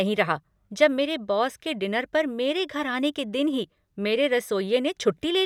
नहीं रहा जब मेरे बॉस के डिनर पर मेरे घर आने के दिन ही मेरे रसोइये ने छुट्टी ले